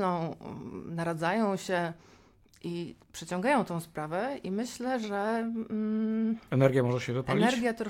myślą, mm, naradzają się i przeciągają tą sprawę i myślę, że mm, energia może się wypalić. Energia